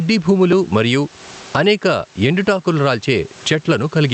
గడ్డి భూములు మరియు అనేక ఎండుటాకురాల్చే చెట్లను కలిగి